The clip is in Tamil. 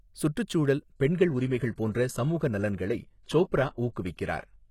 சுற்றுச்சூழல், பெண்கள் உரிமைகள் போன்ற சமூக நலன்களை சோப்ரா ஊக்குவிக்கிறார்.